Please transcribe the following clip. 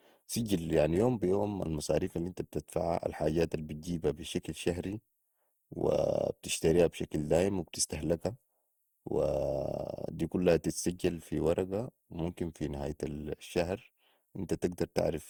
تسجل يعني يوم بي يوم المصاريف الانت بتدفعا الحجات البتجيبا بي شكل شهري وبتشتريها بشكل دايم وبتستهلكا دي كلها تتسجل في ورقة ممكن في نهاية الشهر أنت تقدر تعرف